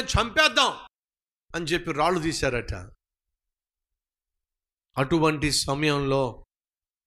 చంపేద్దాం అని చెప్పి రాళ్ళు తీశారట అటువంటి సమయంలో